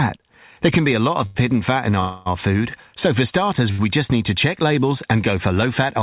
There can be a lot of hidden fat in our food, so for starters, we just need to check labels and go for low fat